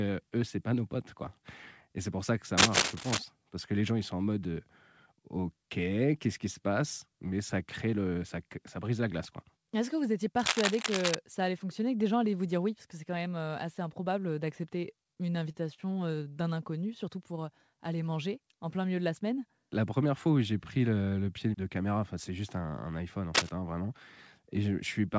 que eux, c'est pas nos potes, quoi. Et c'est pour ça que ça marche, je pense. Parce que les gens, ils sont en mode, euh, ok, qu'est-ce qui se passe Mais ça crée le, ça, ça brise la glace, quoi. Est-ce que vous étiez persuadé que ça allait fonctionner, que des gens allaient vous dire oui Parce que c'est quand même euh, assez improbable d'accepter une invitation euh, d'un inconnu, surtout pour euh, aller manger en plein milieu de la semaine La première fois où j'ai pris le, pied de caméra, c'est juste un, iPhone en fait, hein, vraiment. Et je, suis